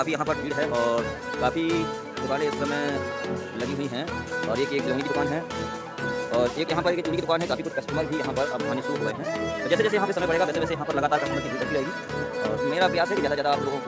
काफ़ी यहाँ पर भीड़ है और काफ़ी दुकानें इस समय लगी हुई हैं और एक एक लोहे की दुकान है और एक यहाँ पर एक चूड़ी की दुकान है काफ़ी कुछ कस्टमर भी यहाँ पर अब आने शुरू हुए हैं तो जैसे जैसे यहाँ पर समय पड़ेगा वैसे वैसे यहाँ पर लगातार कस्टमर की भीड़ लगी रहेगी और मेरा प्रयास है कि ज़्यादा ज़्यादा आप लोगों